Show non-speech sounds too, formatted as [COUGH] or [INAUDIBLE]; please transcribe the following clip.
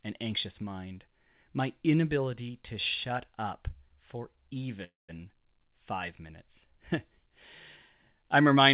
and anxious mind, my inability to shut up for even five minutes. [LAUGHS] I'm reminded